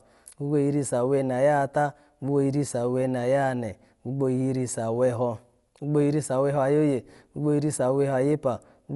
gbogbo ihiri sawene ayahata, gbogbo ihiri sawene ayahane, gbogbo ihiri saweho, gbogbo ihiri saweho ayoye, gbogbo ihiri saweho ayepa,